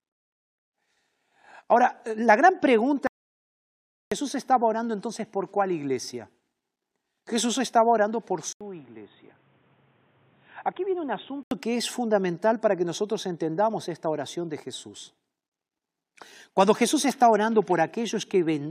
Ahora, la gran pregunta ¿Jesús estaba orando entonces por cuál iglesia? Jesús estaba orando por su iglesia. Aquí viene un asunto que es fundamental para que nosotros entendamos esta oración de Jesús. Cuando Jesús está orando por aquellos que